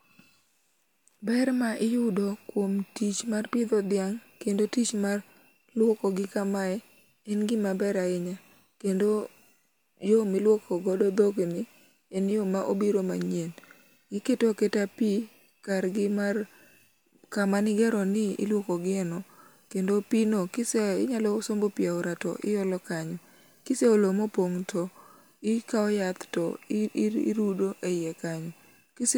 Ber ma iyudo kuom tich mar pidho dhiang' kendo tich mar luokogi kamae en gima ber ahinya kendo yo miluoko godo dhokni en yo ma obiro manyien. Iketo aketa pi kargi mar kama ne igero ni iluokogiyeno kendo pino kise inyalo sombo pi e aora to iolo kanyo. Ka iseolo mopong' to ikawo yath to irudo eiye kanyo.